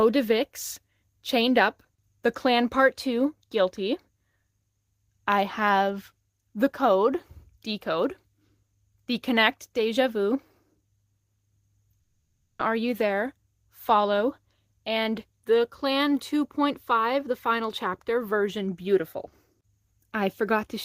De Vix, Chained Up, the Clan Part 2, Guilty. I have The Code, Decode. The Connect, Deja Vu. Are You There? Follow. And The Clan 2.5, the final chapter, version Beautiful. I forgot to